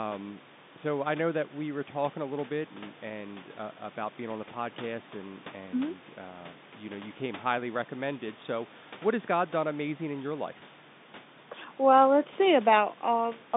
Um, so I know that we were talking a little bit and, and uh, about being on the podcast and mm-hmm. and mm-hmm. uh, you know you came highly recommended. So what has God done amazing in your life? Well, let's see. About um,